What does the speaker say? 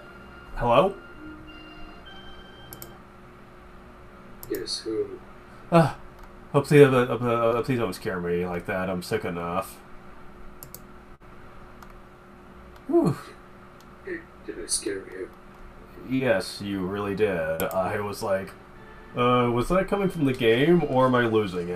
hello? Guess who? Ah, uh, uh, please don't scare me like that. I'm sick enough. Whew. Did I scare you? Yes, you really did. I was like, uh, was that coming from the game, or am I losing